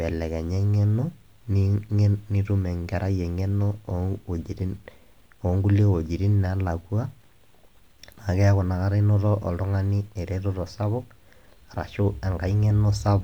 aibelekenya engeno nintum enkerai engeno owuejitin ongulie wuejitin nalakwa na kaeaku inakata inoto oltungani eretoto sapuk ashu enkae ngenobsapuk